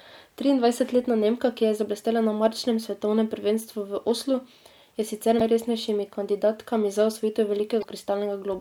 Triindvajsetletna Nemka, ki je zablestela na marčnem svetovnem prvenstvu v Oslu, je sicer najresnejšimi kandidatkami za osvojitev velikega kristalnega